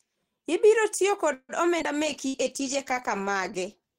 ibiro tiyo kod omenda meki e tije kaka mage ?